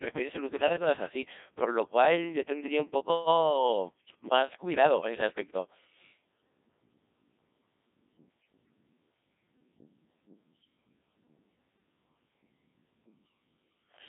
prefieres solucionar las cosas así. Por lo cual yo tendría un poco más cuidado en ese aspecto.